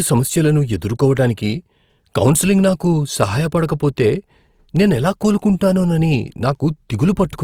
సమస్యలను ఎదుర్కోవటానికి కౌన్సెలింగ్ నాకు సహాయపడకపోతే నేనెలా కోలుకుంటానోనని నాకు దిగులు పట్టుకుంది.